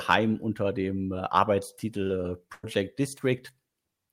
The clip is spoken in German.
geheim unter dem äh, Arbeitstitel äh, Project District.